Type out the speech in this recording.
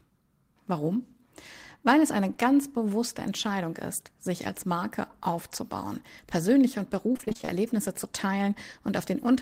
Warum? Weil es eine ganz bewusste Entscheidung ist, sich als Marke aufzubauen, persönliche und berufliche Erlebnisse zu teilen und auf den